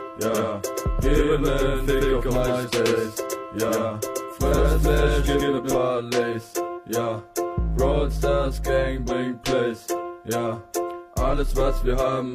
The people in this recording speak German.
Ja, gebe nen Fick auf MySpace. Ja, Fress Flash, gib mir paar Lays. Ja, Broadstars Gang bring Place. Ja. Alles was wir haben